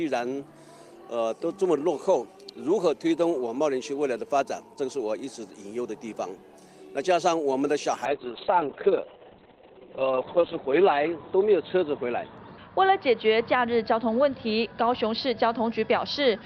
然呃都这么落后，如何推动我茂林区未来的发展，这是我一直引诱的地方。那加上我们的小孩子上课，呃，或是回来都没有车子回来。为了解决假日交通问题，高雄市交通局表示，